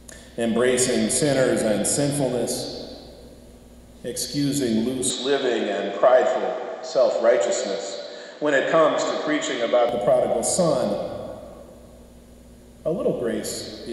Embracing sinners and sinfulness excusing loose living and prideful self righteousness. When it comes to preaching about the prodigal son, a little grace